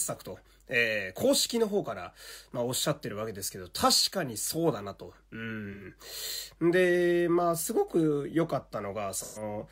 作と、えー、公式の方から、まあ、おっしゃってるわけですけど、確かにそうだなと。うん。で、まあ、すごく良かったのが、その、